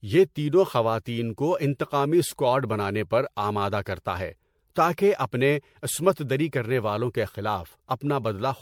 یہ تینوں خواتین کو انتقامی اسکواڈ بنانے پر آمادہ کرتا ہے تاکہ اپنے عصمت دری کرنے والوں کے خلاف اپنا بدلہ